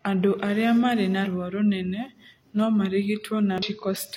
Andũ arĩa marĩ na ruo rũnene no marigitwo na corticosteroid.